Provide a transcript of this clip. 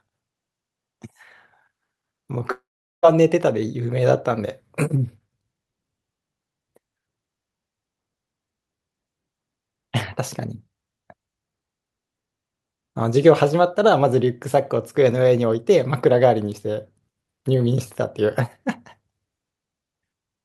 もうク番寝てたで有名だったんで、確かに。あの、授業始まったら、まずリュックサックを机の上に置いて、枕代わりにして入眠してたっていう、